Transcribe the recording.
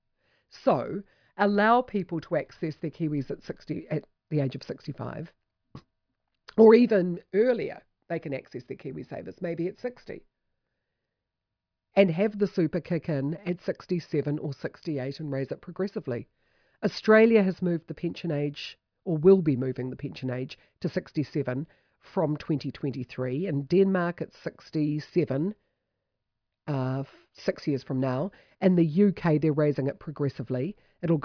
So, allow people to access their Kiwis at 60 at the age of 65 or even earlier they can access their KiwiSavers, maybe at 60. And have the super kick in at 67 or 68 and raise it progressively. Australia has moved the pension age, or will be moving the pension age, to 67 from 2023. In Denmark, it's 67 uh, six years from now. and the UK, they're raising it progressively. It'll